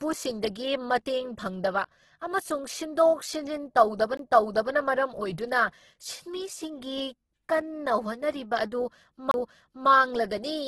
ꯃꯄꯨꯁꯤꯡꯗꯒꯤ ꯃꯇꯦꯡ ꯐꯪꯗꯕ ꯑꯃꯁꯨꯡ ꯁꯤꯟꯗꯣꯛ ꯁꯤꯟꯖꯤꯟ ꯇꯧꯗꯕꯅ ꯃꯔꯝ ꯑꯣꯏꯗꯨꯅ ꯁꯤꯟꯃꯤꯁꯤꯡꯒꯤ ꯀꯟꯅ ꯍꯣꯠꯅꯔꯤꯕ ꯑꯗꯨ ꯃꯥꯡꯂꯒꯅꯤ